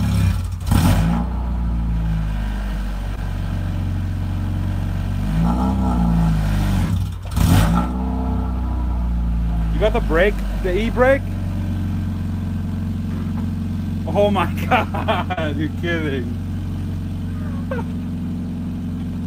the brake, the e-brake? Oh my god, you're kidding.